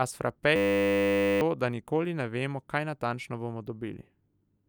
s frapeji to, da nikoli ne vemo, kaj natančno bomo dobili.